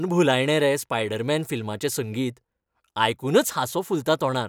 मनभुलायणें रे स्पायडरमॅन फिल्माचें संगीत, आयकूनच हांसो फुलता तोंडार.